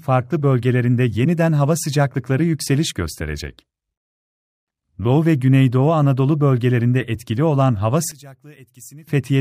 farklı bölgelerinde yeniden hava sıcaklıkları yükseliş gösterecek. Doğu ve Güneydoğu Anadolu bölgelerinde etkili olan hava sıcaklığı etkisini Fethiye'de